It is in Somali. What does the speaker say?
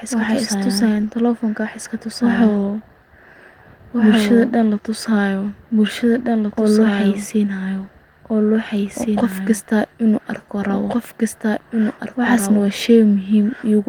Waxay istusayan talephonka wa tusayan waxa bulshada oo Dan latusayoh oo loxeysinayoh qoofkasto unuvarkoh raboh